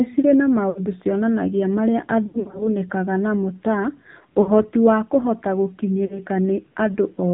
cirĩ na maũndũ cionanagia marĩa andũ magunĩkaga na mo ta, ũhoti wa kũhota gũkinyĩrĩka nĩ andũ